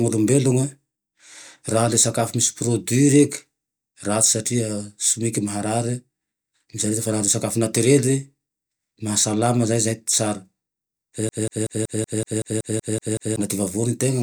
olombelogne, raha le sakafo misy produit reke ratsy satria chimique maharary, misy re nahandro sakafo natirely mahasala. Zay- zay ty tsara. Zay zane na ty vavonintegna